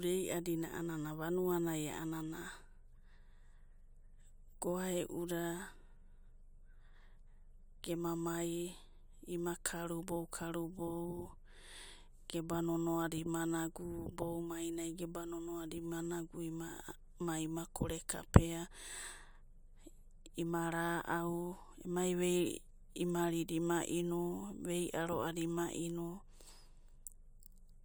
ei'adina a'anana vanuai goe'uda gema mai ima karubou karubou, geba nonoada ima nagu, iboumarinai geba nonoada ima nagu ima mai ima kore kapeana ima na'au emai vei imarida ima inu. Vei aroada ima inu,